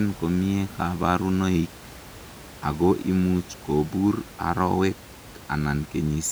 komie kaborunoik, ako imuch kobur arowek anan kenyisiek